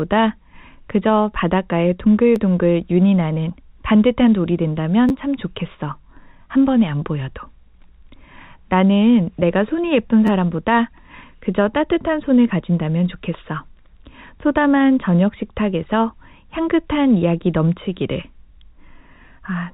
그저 바닷가에 둥글둥글 윤이 나는 반듯한 돌이 된다면 참 좋겠어. 한 번에 안 보여도. 나는 내가 손이 예쁜 사람보다 그저 따뜻한 손을 가진다면 좋겠어. 소담한 저녁 식탁에서 향긋한 이야기 넘치기를. 아,